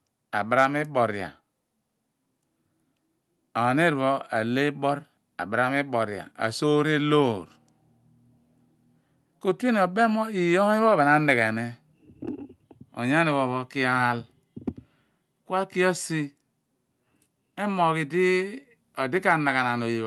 abaram iboria aniir pho ale iboor a baran iboria asure loor ku tue ni obaem mo oyani pho pho anighe ni mo kia all dughsi sie kuenmoogh idi edi